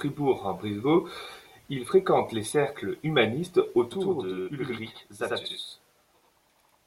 Fribourg-en-Brisgau il fréquente les cercles humanistes autour de Ulrich Zasius.